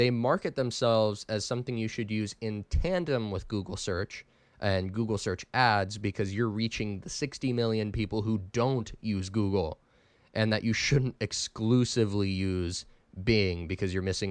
market themselves as something you should use in tandem with Google search and Google search ads because you're reaching the 60 million people who don't use Google and that you shouldn't exclusively use Bing because you're missing